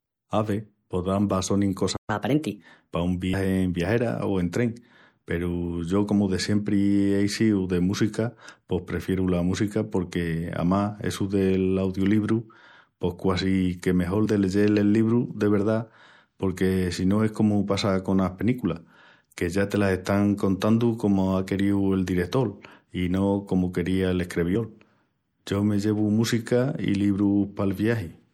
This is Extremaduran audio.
Ave, pos dambas sonin cosas aparentis pa un viagi en viajera o en tren peru yo comu de siempri ei síu de música pos prefieru la música porque, amás, essu del audiulibru, pos quasi que mejol el leyel el libru de verdá porque si no es cómu passa conas penículas, que ya te las están contandu comu á queríu el diretol i no comu quería l'escreviol. Yo me llevu música i librus pal viagi.